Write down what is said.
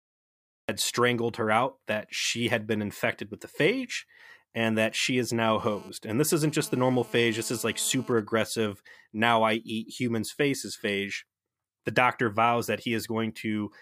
had strangled her out, that she had been infected with the phage, and that she is now hosed. And this isn't just the normal phage, this is like super aggressive, now I eat humans' faces phage. The doctor vows that he is going to